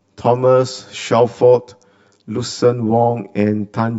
Thomas Shelford Lucien Wang and Tan